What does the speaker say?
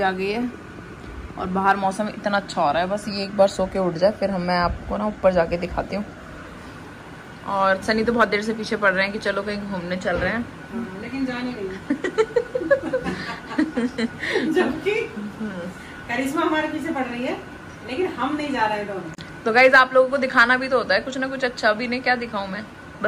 आ गई है और बाहर मौसम इतना अच्छा हो रहा है बस ये एक बार सो के उठ जाए फिर हम मैं आपको ना ऊपर जाके दिखाती हूँ और सनी तो बहुत देर से पीछे पड़ रहे हैं कि चलो कहीं घूमने चल रहे हैं हाँ, लेकिन जा नहीं जबकि हम्म। करिश्मा हमारे पीछे पड़ रही है लेकिन हम नहीं जा रहे हैं तो गाइज आप लोगों को दिखाना भी तो होता है कुछ ना कुछ अच्छा भी नहीं क्या दिखाऊं मैं